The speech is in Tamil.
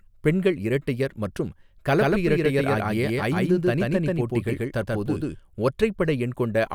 பெண்கள் இரட்டையர் மற்றும் கலப்பு இரட்டையர் ஆகிய ஐந்து தனித்தனி போட்டிகள் தற்போது ஒற்றைப் படை எண் கொண்ட